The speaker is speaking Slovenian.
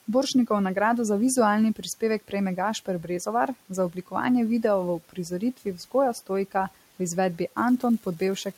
Borštnikovo nagrado za vizualni prispevek prejme Gašper Brezovar za oblikovanje videa v uprizoritvi Vzgoja stoika v izvedbi Anton Podbevšek